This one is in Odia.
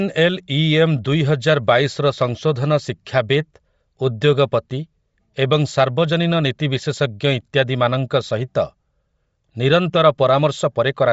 ଏଲ୍. ଇ. ଏମ୍. ଦୁଇହଜାର ବାଇଶ'ର ସଂଶୋଧନ ଶିକ୍ଷାବିତ୍, ଉଦ୍ୟୋଗପତି ଏବଂ ସାର୍ବଜନୀନ ନୀତି ବିଶେଷଜ୍ଞ ଇତ୍ୟାଦିମାନଙ୍କ ସହିତ ନିରନ୍ତର ପରାମର୍ଶ ପରେ କରା